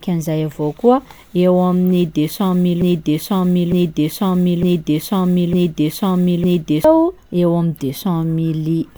manahakan'izay avao koà, eo amin'ny deux cent milles zao, eo amin'ny deux cent mily